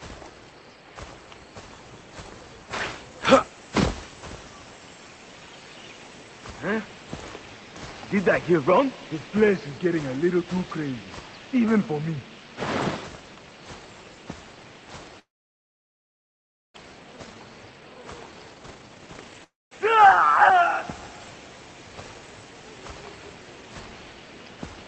Huh. Did I hear wrong? This place is getting a little too crazy, even for me.